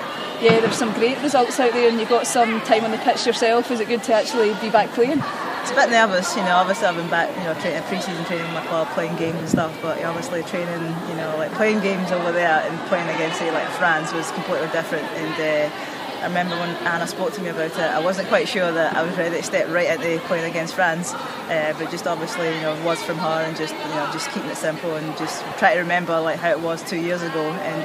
yeah, there's some great results out there and you've got some time on the pitch yourself. Is it good to actually be back playing? It's a bit nervous, you know, obviously I've been back, you know, pre-season training with my club, playing games and stuff, but obviously training, you know, like playing games over there and playing against, say, like France was completely different and uh, I remember when Anna spoke to me about it, I wasn't quite sure that I was ready to step right at the point against France, uh, but just obviously, you know, was from her and just, you know, just keeping it simple and just try to remember like how it was two years ago, and